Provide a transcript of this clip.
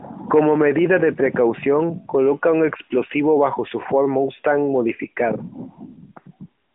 Como medida de precaución, coloca un explosivo bajo su Ford Mustang modificado.